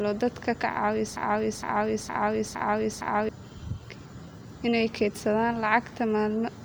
dadka ka caawisaa inay kaydsadaan lacagta